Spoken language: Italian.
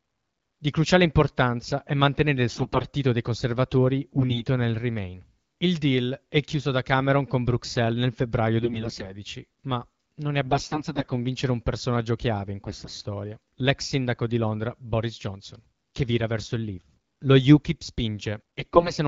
Di cruciale importanza è mantenere il suo partito dei conservatori unito nel Remain. Il deal è chiuso da Cameron con Bruxelles nel febbraio 2016, ma non è abbastanza da convincere un personaggio chiave in questa storia, l'ex sindaco di Londra Boris Johnson, che vira verso il Leave. Lo UKIP spinge e come se